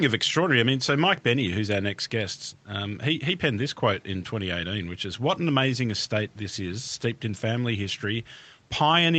of extraordinary, I mean, so Mike Bennie, who's our next guest, um, he he penned this quote in 2018, which is, "What an amazing estate this is, steeped in family history." pioneer